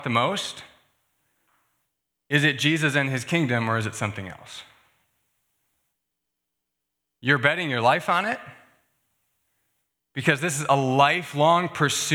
the most. Is it Jesus and his kingdom, or is it something else? You're betting your life on it because this is a lifelong pursuit